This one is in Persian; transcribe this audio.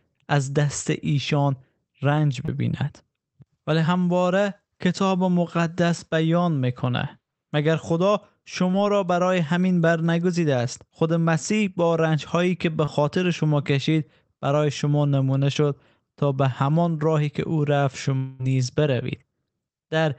از دست ایشان رنج ببیند ولی همواره کتاب مقدس بیان میکنه مگر خدا شما را برای همین بر نگزیده است خود مسیح با رنج هایی که به خاطر شما کشید برای شما نمونه شد تا به همان راهی که او رفت شما نیز بروید در